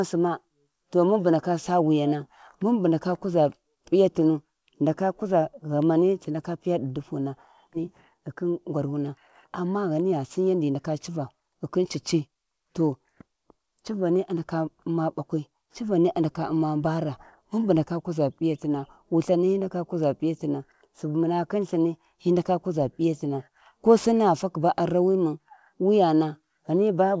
ma mun bundaka sa wuyana mum bu ndaka kuʒa p’iyatinu ghi ndaka kuʒa ghama ci ndaka piya dupuna ghi ghi khin ngwarma amma gha Sinni yandi ghi ndaka civa ghikhi cici to civani a ndaka wuna ɓakwi civani a ndaka uma mbara mun bu ndaka kuʒa piyatina wullani hi ndaka kuʒa p'iyatina subu muna khin Ihinni hi ndaka kuʒa P’iyatina ko Sinni gha fakhi ɓa a rawi mun wuyana ghami babu.